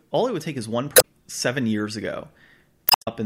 all it would take is one seven years ago up and